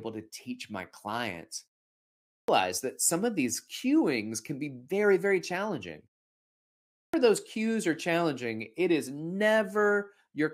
able to teach my clients realize that some of these cueings can be very, very challenging. those cues are challenging, it is never your